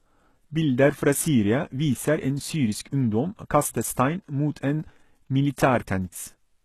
Bilder fra Syria viser en syrisk ungdom kaste stein mot en militærtanks.